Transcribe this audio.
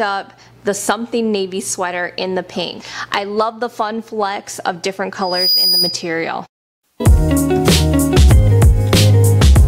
up the something navy sweater in the pink. I love the fun flecks of different colors in the material.